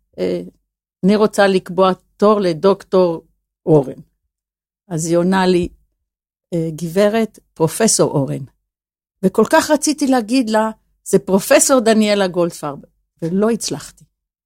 אה, אני רוצה לקבוע תור לדוקטור אורן. אז היא עונה לי, גברת, פרופסור אורן. וכל כך רציתי להגיד לה, זה פרופסור דניאלה גולדפרב, ולא הצלחתי.